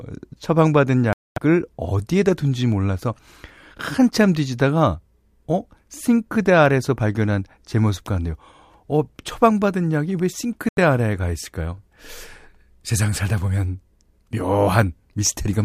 처방받은 약을 어디에다 둔지 몰라서 한참 뒤지다가 어? 싱크대 아래에서 발견한 제 모습 같네요. 어, 처방받은 약이 왜 싱크대 아래에 가 있을까요? 세상 살다 보면 묘한 미스테리가